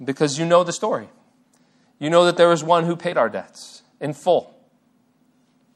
because you know the story. You know that there was one who paid our debts in full.